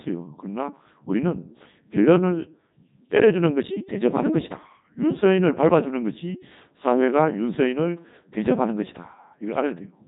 있어요. 그러나 우리는 빌런을 때려주는 것이 대접하는 것이다. 윤서인을 밟아주는 것이 사회가 윤서인을 대접하는 것이다. 이걸 알아야 돼요.